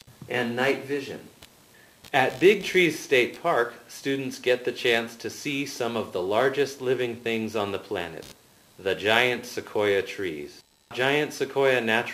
and night vision. At Big Trees State Park, students get the chance to see some of the largest living things on the planet, the giant sequoia trees, giant sequoia natural